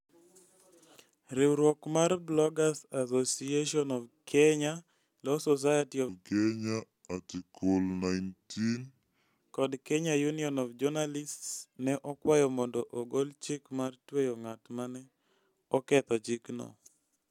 Riwruok mar Bloggers Association of Kenya, Law Society of Kenya, Article 19 kod Kenya Union of Journalists ne okwayo mondo ogol chik mar tweyo ng'at ma ne oketho chikno.